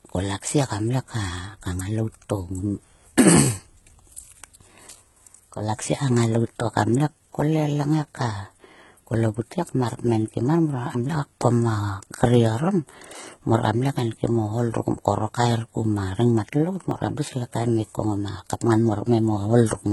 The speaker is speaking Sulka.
kol a ksie ka ngalout to kol a ksie ka ngalout to kamle ka kol ogut he mar kmenkim mar kmenkim mar mor kam le ka kpom a kre orom. Mor kam le kaenkim o ool ruk mkor o kaer ku ma rengmat lout mor kmem o ool ruk